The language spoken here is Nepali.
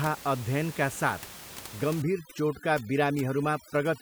अध्ययनका साथ गम्भीर चोटका बिरामीहरूमा प्रगति